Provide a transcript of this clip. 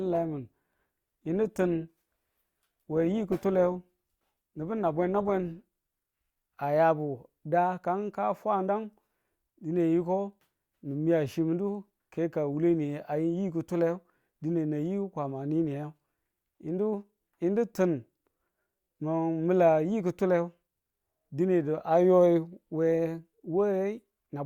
laimin yinu tin, we yi ki̱tulen nubu nabwen nabwen a yabu da kan ka fwadan dine yiko, ni̱ miya chi mindu ke kawule niye a yin yi ki̱tule dine nan yi kwama a nini̱n ne yinu yinu tin mo mi̱ mila yi ki̱tuletu dinedu a yo yi we way